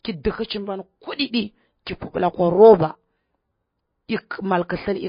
ki dihi cimbani kudidi, ki pubila kwa roba mal ki thli